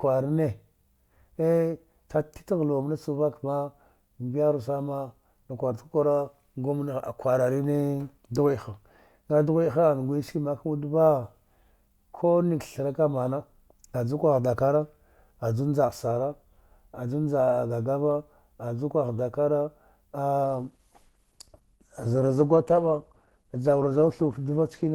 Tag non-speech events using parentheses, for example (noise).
kwarane titkwe ca luwa mna vka ma, yerwa sana ma kwara ti ku kwara, gwamman a kwara ri dughwedeha, dugwede ha ata gwaya ski mka wuda va, ku nke ce thire mna, dakara kwaha dakare a ju njda gagava aju njda shari, ju kwgha dakara, (hesitation) zra za gwa taba jura juwa thwe tte